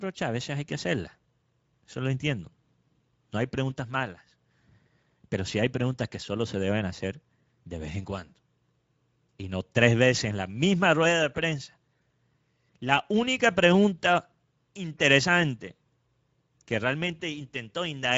Rocha, a veces hay que hacerla. Eso lo entiendo. No hay preguntas malas. Pero si hay preguntas que solo se deben hacer de vez en cuando. Y no tres veces en la misma rueda de prensa. La única pregunta interesante que realmente intentó